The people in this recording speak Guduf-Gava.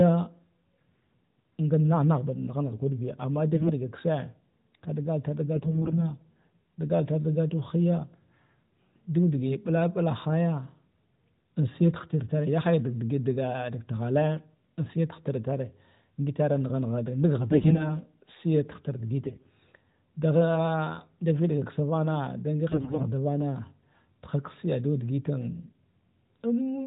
nahban nigha nigha kudbiya, amman da viɗega ketse kadigaltul gatar warna digatulga tal hiya duku digeɓula ɓula haya an siyar hatar tar yahaya digdege dega deteghate siyar hatan tare gitaran nigha nighabe dig ka ghada siyar hatan digite da viɗega ketsen vana gavetse nghaddan vana tehak siyakan